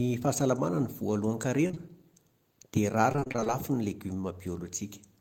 ny fahasalamana no voalohan-karena, dia rariny raha lafo ny legioma biôlôjika